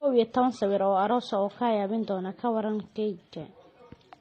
11 sawir oo aroos ah oo kaa yaabin doona Ka waran keega?